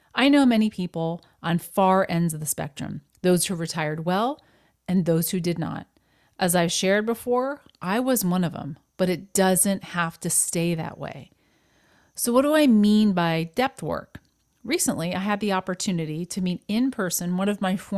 I know many people on far ends of the spectrum those who retired well and those who did not. As I've shared before, I was one of them, but it doesn't have to stay that way. So, what do I mean by depth work? Recently, I had the opportunity to meet in person one of my former